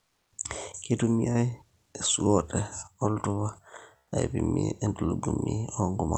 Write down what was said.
Keitumiai esuote oltupa aipimie entulugumi oongumot